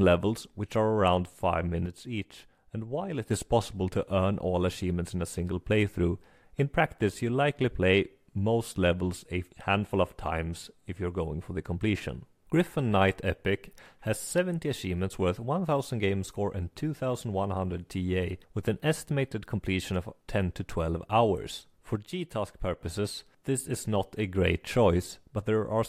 levels, which are around 5 minutes each, and while it is possible to earn all achievements in a single playthrough, in practice you likely play most levels a handful of times if you're going for the completion. Gryphon Knight Epic has 70 achievements worth 1000 game score and 2100 TA with an estimated completion of 10 to 12 hours. For G-Task purposes, this is not a great choice, but there are